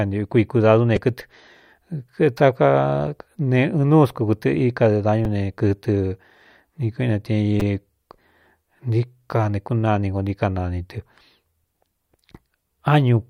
kui kūdadú ne kɨtɨtaka ne ɨɨn núu sku kɨtɨ í kade dañú ne kɨtɨ n kuine tin ntíkanekúnani ngo ntíka nani tɨ áñu